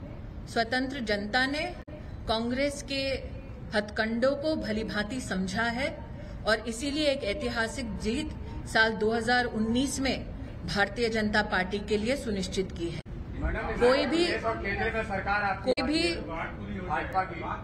स्वतंत्र जनता ने कांग्रेस के हथकंडों को भलीभांति समझा है और इसीलिए एक ऐतिहासिक जीत साल 2019 में भारतीय जनता पार्टी के लिए सुनिश्चित की कोई भी कोई भी